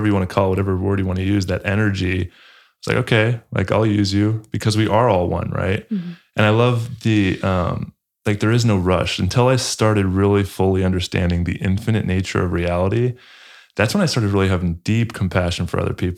you want to call, it, whatever word you want to use, that energy. It's like okay, like I'll use you because we are all one, right? Mm-hmm. And I love the um, like there is no rush until I started really fully understanding the infinite nature of reality that's when I started really having deep compassion for other people